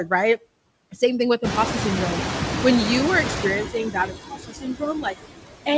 right? Same thing with imposter syndrome. When you were experiencing that imposter syndrome, like